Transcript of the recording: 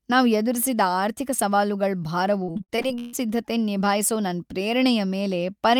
ನಾವ್ ಎದುರಿಸಿದ ಆರ್ಥಿಕ ಸವಾಲುಗಳ್ ಭಾರವು ತೆರಿಗೆ ಸಿದ್ಧತೆನ್ ನಿಭಾಯಿಸೊ ನನ್ ಪ್ರೇರಣೆಯ ಮೇಲೆ